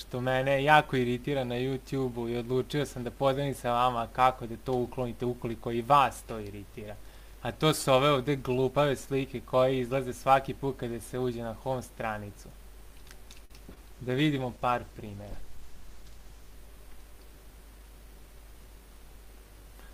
što mene jako iritira na YouTube-u i odlučio sam da podelim sa vama kako da to uklonite ukoliko i vas to iritira. A to su ove ovde glupave slike koje izlaze svaki put kada se uđe na home stranicu. Da vidimo par primjera.